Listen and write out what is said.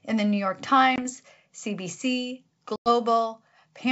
in the New York Times, CBC, Global, Parents